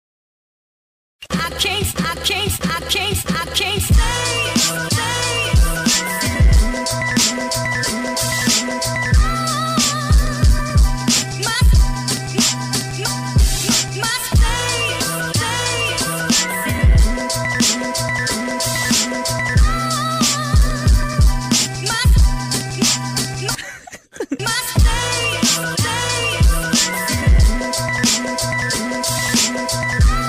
I can't, I can't, I can't, I can't stay.